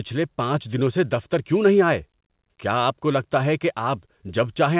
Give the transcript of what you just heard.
پچھلے پانچ دنوں سے دفتر کیوں نہیں آئے؟ کیا آپ کو لگتا ہے کہ آپ جب چاہیں